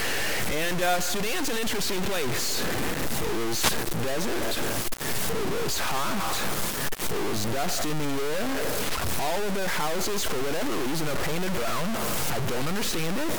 and uh, Sudan's an interesting place. It was desert, it was hot, it was dust in the air. All of their houses, for whatever reason, are painted brown. I don't understand it.